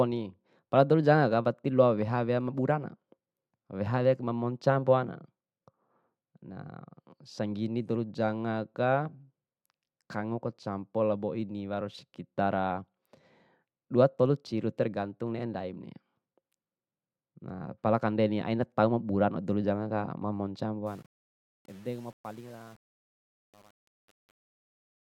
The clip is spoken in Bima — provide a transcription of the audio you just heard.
pala doluka wati loa weha wea maburana, weha wea ma monca poana na, na sanggini dolu jangaka kango kacampo labo oi niwa rau sekitara dua tolu ciru tergantung ne'e ndaimni, na kandeni aina taumu ma bura siaka ma monca mpoa, ede ku mapalinga na wancuku tenggon siare.